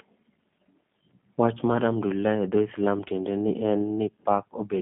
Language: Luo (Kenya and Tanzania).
Wach mar Alhamdulillah e dho Islami tiende en ni "Pak obed